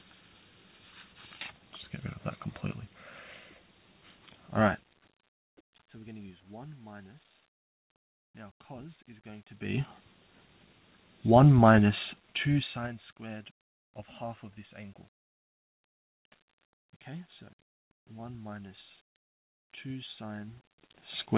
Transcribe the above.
Alright, so we're going to use 1 minus, now cos is going to be 1 minus 2 sine squared of half of this angle. Okay, so 1 minus 2 sine squared